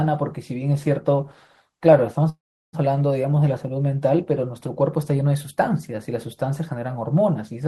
sana, porque si bien es cierto Claro, estamos hablando, digamos, de la salud mental, pero nuestro cuerpo está lleno de sustancias y las sustancias generan hormonas y esas